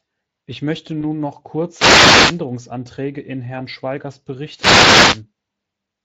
Ich möchte nun noch kurz auf die Änderungsanträge in Herrn Schwaigers Bericht eingehen.